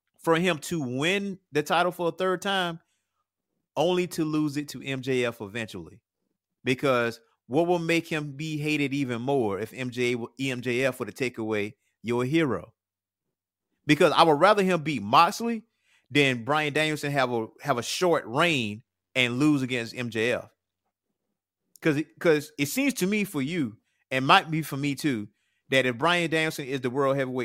for him to win the title for a third time, only to lose it to MJF eventually, because what will make him be hated even more if MJ, MJF were to take away your hero? because I would rather him beat Moxley than Bryan Danielson have a have a short reign and lose against MJF. Because because it, it seems to me for you and might be for me too that if Bryan Danielson is the world heavyweight